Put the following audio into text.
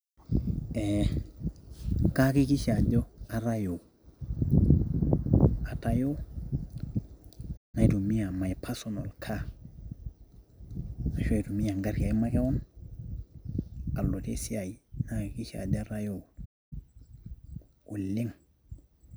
kayakikishaa ajo katayoo, atayoo naitumia my personal car, ashu aitumia egari ai makewon aloitie esiai. nayakikisha ajo atayoo oleng,